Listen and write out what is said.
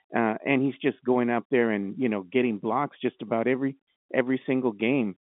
uh, and he's just going up there and you know getting blocks just about every every single game.